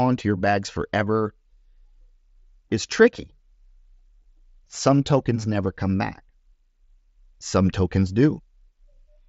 on to your bags forever is tricky. Some tokens never come back. Some tokens do.